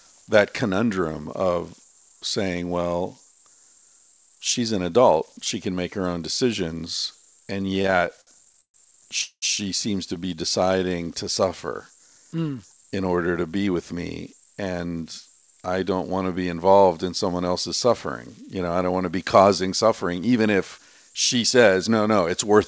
that conundrum of saying, well, she's an adult, she can make her own decisions, and yet she seems to be deciding to suffer mm. in order to be with me and I don't want to be involved in someone else's suffering. You know, I don't want to be causing suffering, even if she says, no, no, it's worth